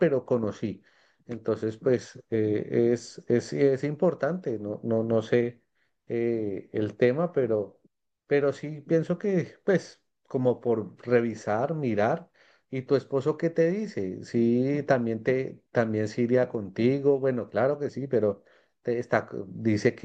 pero conocí. Entonces, pues eh, es, es, es importante, no, no, no sé eh, el tema, pero, pero sí pienso que, pues, como por revisar, mirar. ¿Y tu esposo qué te dice? Sí, también te, también se iría contigo. Bueno, claro que sí, pero te está, dice que